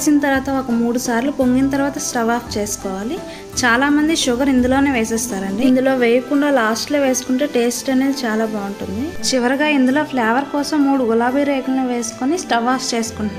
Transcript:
వేసిన తర్వాత ఒక మూడు సార్లు పొంగిన తర్వాత స్టవ్ ఆఫ్ చేసుకోవాలి చాలామంది షుగర్ ఇందులోనే వేసేస్తారండి ఇందులో వేయకుండా లాస్ట్లో వేసుకుంటే టేస్ట్ అనేది చాలా బాగుంటుంది చివరిగా ఇందులో ఫ్లేవర్ కోసం మూడు గులాబీ రేకులను వేసుకొని స్టవ్ ఆఫ్ చేసుకుంటున్నాను